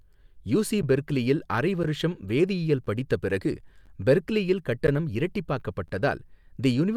UC பெர்க்லியில் அரை வருஷம் வேதியியல் படித்த பிறகு பெர்க்லியில் கட்டணம் இரட்டிப்பாக்கப்பட்டதால், தி